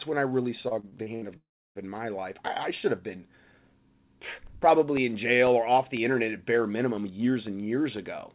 when I really saw the hand of in my life. I, I should have been probably in jail or off the internet at bare minimum years and years ago,